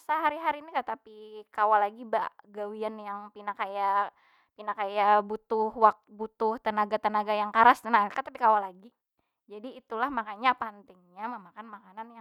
sahari- hari ni, kada tapi kawa lagi bagawian yang pina kaya- pina kaya butuh tenaga tenaga yang karas tu nah. Tu kada tapi kawa lagi. Jadi itulah makanya pantingnya mamakan makanan yang